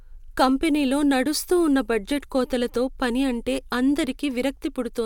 కంపెనీలో నడుస్తూ ఉన్న బడ్జెట్ కోతలతో పని అంటే అందరికీ విరక్తి పుడుతోంది.